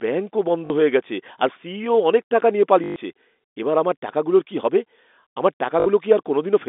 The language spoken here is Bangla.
ব্যাঙ্কও বন্ধ হয়ে গেছে আর সিইওও অনেক টাকা নিয়ে পালিয়েছে, এবার আমার টাকাগুলোর কি হবে? আমার টাকাগুলো কি আর কোনোদিনও